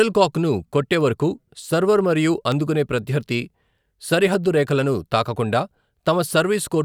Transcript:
షటిల్కాక్ను కొట్టే వరకు సర్వర్ మరియు అందుకునే ప్రత్యర్థి సరిహద్దు రేఖలను తాకకుండా తమ సర్వీస్